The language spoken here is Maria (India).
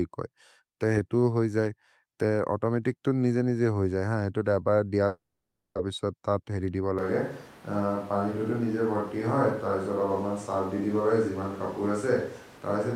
कोइ, ते हेतु होइ जए, ते औतोमतिच् तुत् निगे निगे होइ जए, ह, हेतु दिअपेर् दिय फेअतुरे, त हेरि दिब होइ लगे। पनि तुतु निगे भति होइ, त ऐसरि अलमन् सर्फ् दिदि बोल जे, जिमन् कपुर् असे, त ऐसरि एतु